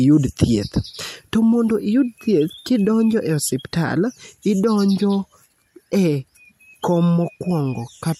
iyud thieth. To mondo iyud thieth, kidonjo e osiptal, idonjo e kom mokuongo, kata